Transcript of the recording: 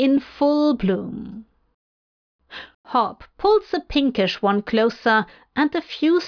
in full bloom. Hob pulls a pinkish one closer, and a few